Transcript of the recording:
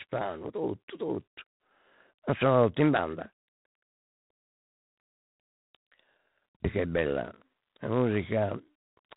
Spanu totu totu an sonadu tot'in banda mi chi est bella sa musica